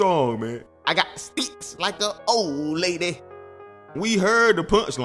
song, man. I got sticks like an old lady. We heard the punchlines,